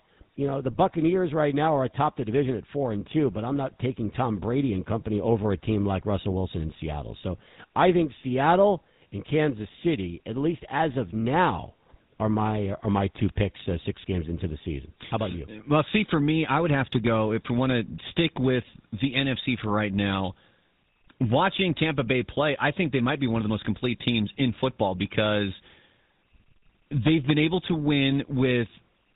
you know, the Buccaneers right now are atop the division at four and two. But I'm not taking Tom Brady and company over a team like Russell Wilson in Seattle. So I think Seattle and Kansas City, at least as of now, are my are my two picks uh, six games into the season. How about you? Well, see, for me, I would have to go if we want to stick with the NFC for right now. Watching Tampa Bay play, I think they might be one of the most complete teams in football because they've been able to win with